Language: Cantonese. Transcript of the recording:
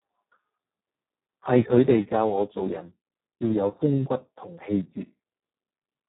係佢哋教我做人要有風骨同氣節⠀